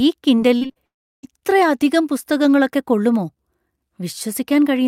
ഈ കിൻഡലിൽ ഇത്രയധികം പുസ്തകങ്ങളൊക്കെ കൊള്ളുമോ? വിശ്വസിക്കാൻ